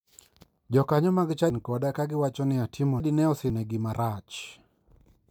Jokanyo mag chadi ne osin koda ka giwacho ni atimo negi marach.